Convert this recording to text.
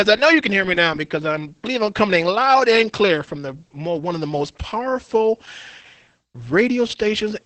I know you can hear me now because I'm believe I'm coming loud and clear from the one of the most powerful radio stations,